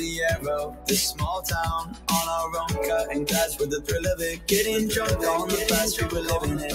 the air of this small town On our own